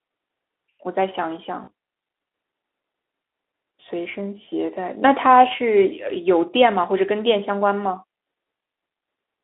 我再想一想，随身携带，那它是呃有电吗？或者跟电相关吗？